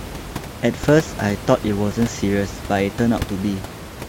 at first I thought it wasn't serious but it turned out to be